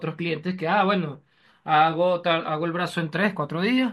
otros clientes que, ah, bueno, hago, tal- hago el brazo en tres, cuatro días,